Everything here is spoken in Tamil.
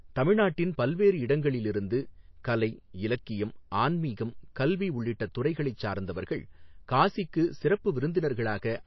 தமிழ்நாட்டின் பல்வேறு இடங்களில் இருந்து கலை, இலக்கியம், ஆன்மீகம், கல்வி உள்ளிட்ட துறைகளை சார்ந்தவர்கள் காசிக்கு சிறப்பு விருந்தினர்களாக